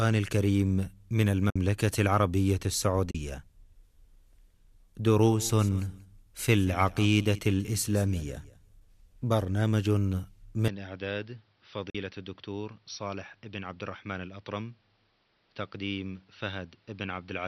الكريم من المملكة العربية السعودية. دروس في العقيدة الإسلامية. برنامج من إعداد فضيلة الدكتور صالح بن عبد الرحمن الأطرم. تقديم فهد بن عبد